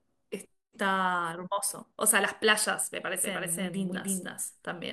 está hermoso. O sea, las playas me parecen muy lindas también.